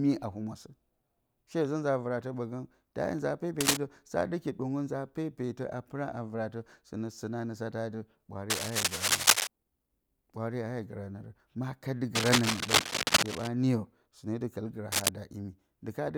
mye a humwasǝn. sheezǝ, nza vɨratǝ ɓǝgǝng, taayǝ nza pepeti dǝ. Sa ɗɨki ɗongǝ nza pepetǝ a pɨra a vɨratǝ. sɨnǝ a nǝ satǝ atɨ, ɓwaare aayǝ gɨra nǝngrǝn ɓwaare aayǝ gɨra nǝngrǝn. Ma kat dɨ gɨra nǝngɨn ɗǝng. hye ɓa niyo sɨne dɨ kɨk gɨraha da imi. Ndi ka dɨ